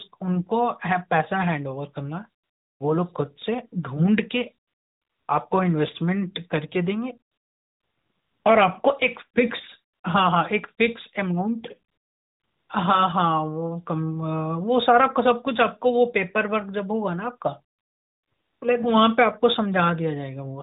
उनको है, पैसा हैंड ओवर करना है। वो लोग खुद से ढूंढ के आपको इन्वेस्टमेंट करके देंगे और आपको एक फिक्स हाँ हाँ एक फिक्स अमाउंट हाँ हाँ वो कम आ, वो सारा को- सब कुछ आपको वो पेपर वर्क जब होगा ना आपका लाइक वहां पे आपको समझा दिया जाएगा वो